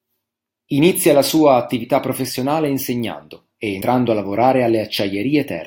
Inizia la sua attività professionale insegnando e entrando a lavorare alle Acciaierie